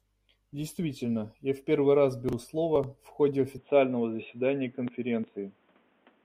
Действительно, я в первый раз беру слово в ходе официального заседания Конференции.